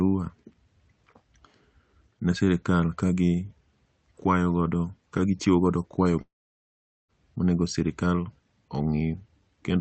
barua ne sirikal kagi kwayogodo ka gichiwogodo kwayo monego sirika ong'i kendo